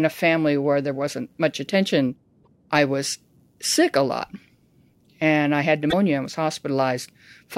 a family where there wasn't much attention, I was sick a lot. And I had pneumonia and was hospitalized